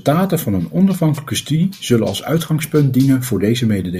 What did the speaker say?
resultaten van een onafhankelijke studie zullen als uitgangspunt dienen voor deze mededeling.